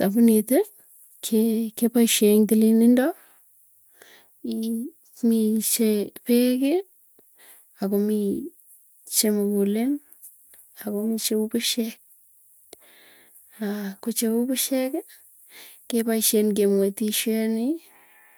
Sapuniti ke kepaisye eng tililindo ii mi che peeki ako mii chemukulen, ako mii cheu pusyek. Ko cheu pusyeki kepoisyen kemwetisyeni,